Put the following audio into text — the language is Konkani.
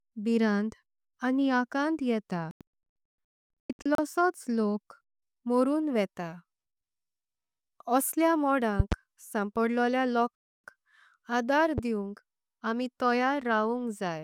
भीरंत आनी आकांत येता कितलोसोच। लोक मरोऊन वेंता ओसलेआ मोडक सांपोळोलेआ। लोकांक आदार दीउंक आमी तोयर रावंक जाई।